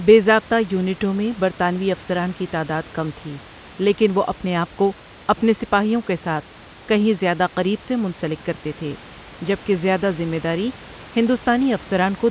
بے ضابطہ یونٹوں میں برطانوی افسران کی تعداد کم تھی، لیکن وہ اپنے آپ کو اپنے سپاہیوں کے ساتھ کہیں زیادہ قریب سے منسلک کرتے تھے، جب کہ زیادہ ذمہ داری ہندوستانی افسران کو